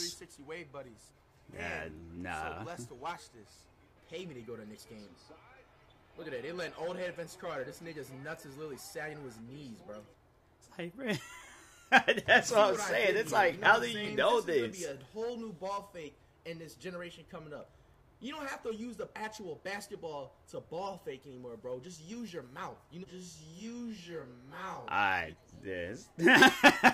360 Wave buddies. Yeah, nah. So blessed to watch this. Pay me to go to Knicks games. Look at that. They let old head Vince Carter. This nigga's nuts is literally sagging to his knees, bro. Like, That's what, what I'm saying. It's like, how do you know this? It's gonna be a whole new ball fake in this generation coming up. You don't have to use the actual basketball to ball fake anymore, bro. Just use your mouth. You know, just use your mouth. I this. don't